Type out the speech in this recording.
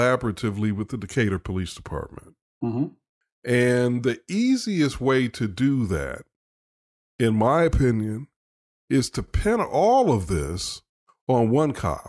collaboratively with the Decatur Police Department. Mm-hmm. And the easiest way to do that, in my opinion, is to pin all of this on one cop,